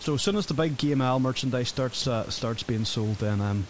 So as soon as the big Game Al merchandise starts uh, starts being sold, then I'm